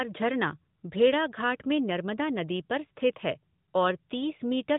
झरना भेड़ाघाट में नर्मदा नदी पर स्थित है और तीस मीटर